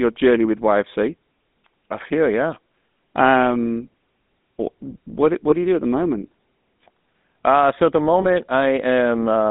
your journey with YFC. A few, yeah. Um, what what do you do at the moment? Uh, so at the moment, I am uh,